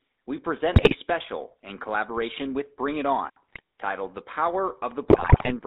we present a special in collaboration with Bring It On titled The Power of the Black and